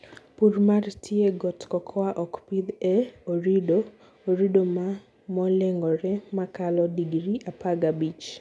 Purr mar tie got: cocoa okpidh e orido (orido moleng'ore makalo degree apagabich)